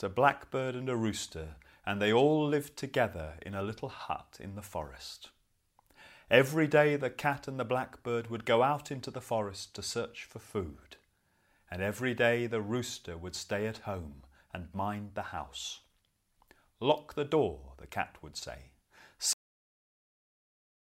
a blackbird, and a rooster, and they all lived together in a little hut in the forest. Every day, the cat and the blackbird would go out into the forest to search for food, and every day, the rooster would stay at home and mind the house. Lock the door, the cat would say. Sit